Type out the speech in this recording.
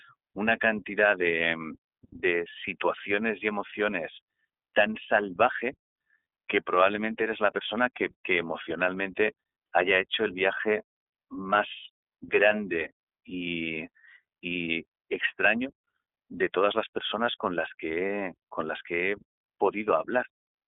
una cantidad em, de, situaciones y emociones tan salvaje que probablemente eres la persona que, emocionalmente haya hecho el viaje más grande y, extraño de todas las personas con las que con las que he podido hablar.